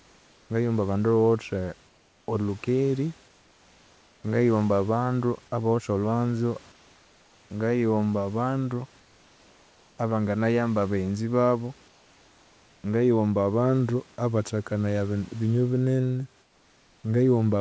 Ngayighomba abandu abawithe olhukeri, ngayighomba abandu abawithe olhwanzu, ngayighomba abandu abanginayamba baghenzi babu, ngayighomba abandu abathakanaya binywe binene, ngayighomba